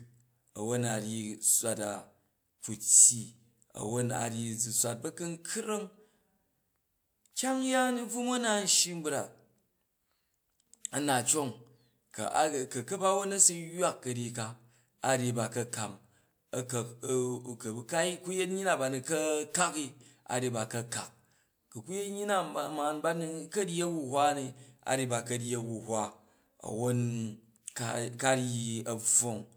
a̱won a ryyi swat da ku tyyi a̱won a ryyi zu swat ba̱kungrang. Kyang yaan u bvu man na shyi brak a na cong ku kabawon a su yywak ka̱ryyi ka a ryyi ba ka kam a ka an ku ku yet nyyi na̱ba nu ka kaki a ryyi ba ka kak, ku wu yet nyyi na ma ba na ka ryyi a̱hahwani a ryyi ba ka ryyi a̱huhwa a̱won ka ryyi a̱ bvwong